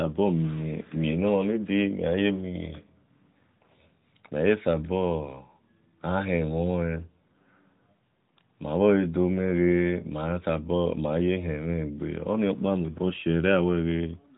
mabhele gimre mhen mhan ye hen mhen egbe ole shie